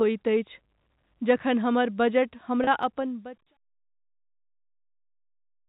होएत अछि जखन हमर बजट हमरा अपन बच्चाक पसिन्नक साइकिल किनबाक